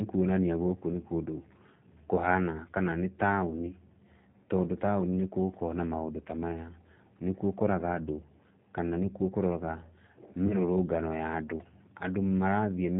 nĩ kuonania gũkũ nĩ kũndũ kũhana kana nĩ taũni tondũ taũni nĩkuo gũkoragwo na maũndũ ta maya. Nĩkuo ũkoraga andũ kana nĩkuo ũkoraga mĩrũrũngano ya andũ, andũ marathiĩ